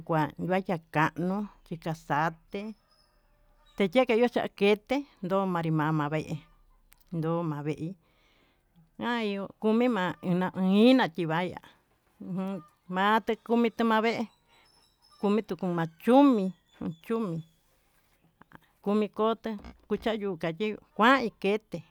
kuá kaya kano'o chí kaxate teyakayo kaxeté ndo'o manrima ma'a vee ndó ma'a veí mayuu kumi ma'a kuna kunina chí vaya'a ujun mate kuña'a vee kumi tuu kuma'a chumi ha chumi komi kotó kuchayu kaye'e kuan kete